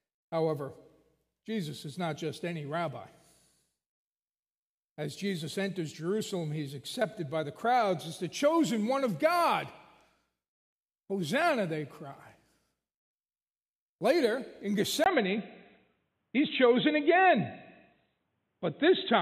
However, Jesus is not just any rabbi. As Jesus enters Jerusalem, he is accepted by the crowds as the chosen one of God. Hosanna, they cry. Later, in Gethsemane, he's chosen again. But this